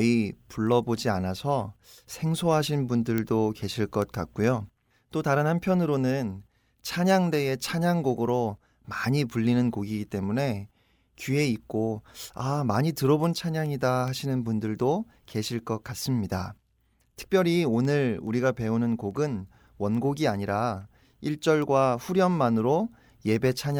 거의 불러보지 않아서 생소하신 분들도 계실 것 같고요. 또 다른 한편으로는 찬양대의 찬양곡으로 많이 불리는 곡이기 때문에 귀에 있고, 아, 많이 들어본 찬양이다 하시는 분들도 계실 것 같습니다. 특별히 오늘 우리가 배우는 곡은 원곡이 아니라 1절과 후렴만으로 예배